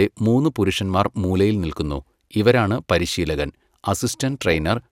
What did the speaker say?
മൂന്ന് പുരുഷന്മാർ മൂലയിൽ നിൽക്കുന്നു, ഇവരാണ് പരിശീലകൻ, അസിസ്റ്റന്റ് ട്രെയിനർ,